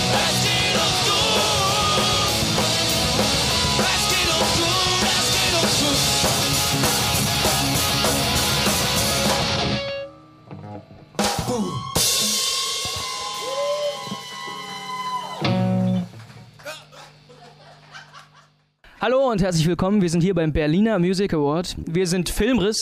und herzlich willkommen. Wir sind hier beim Berliner Music Award. Wir sind Filmriss